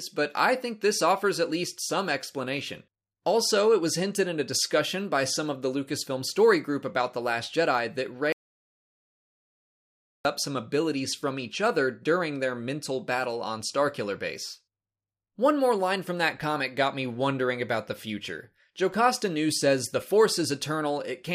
but I think this offers at least some explanation. Also, it was hinted in a discussion by some of the Lucasfilm story group about The Last Jedi that Rey up some abilities from each other during their mental battle on Starkiller Base. One more line from that comic got me wondering about the future. Jocasta Nu says the Force is eternal, it